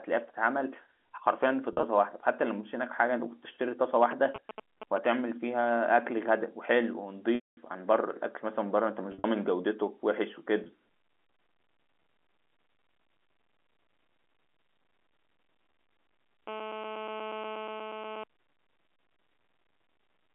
وهتلاقيها بتتعمل حرفيا في طاسه واحده حتى لو مش هناك حاجه انت ممكن تشتري طاسه واحده وهتعمل فيها اكل غدا وحلو ونضيف عن بره الاكل مثلا من بره انت مش ضامن جودته وحش وكده